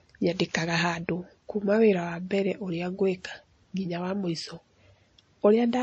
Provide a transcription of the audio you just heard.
nyandĩkaga handũ. Kuuma wĩra wa mbere ũrĩa ngwĩka nginya wa mũico. Ũrĩa